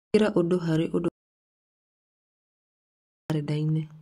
Ĩkĩra ũndũ harĩ ũndũ karenda-inĩ